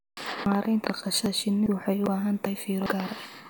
Maareynta dhaqashada shinnidu waxay baahan tahay fiiro gaar ah.